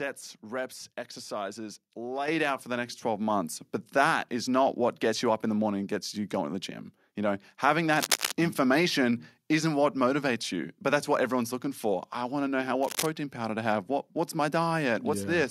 sets, reps, exercises laid out for the next 12 months, but that is not what gets you up in the morning and gets you going to the gym. You know, having that information isn't what motivates you, but that's what everyone's looking for. I want to know how what protein powder to have, what what's my diet, what's yeah. this.